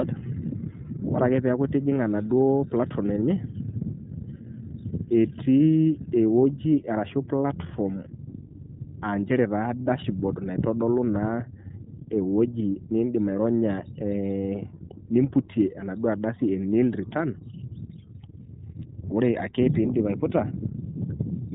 ore ake peaku itijinga enaduoo platform enye , etii ewueji arashu platform aa nchere dash board naitodolu naa ewueji nidim aironya ee natodolu naa enaduo ardasi nimputie nill return ,ore ake pindip aiputa